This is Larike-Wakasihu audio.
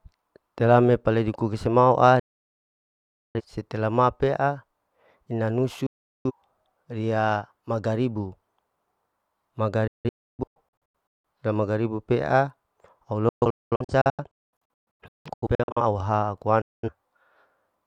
setelah mepaledi kukisema o, ariya setelah maa pea ina nusu riya magaribu, magaribu ta magaribu pea au loko lohansa laku pea ma au laku lohana